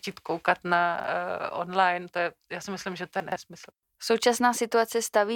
chtít koukat na eh, online. To je, já si myslím, že to je nesmysl. Současná situace staví